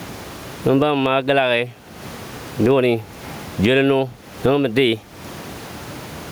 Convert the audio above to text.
nəngɔ ba mə maa gəla gii duuni joulɔ nu nəngɔ mə dii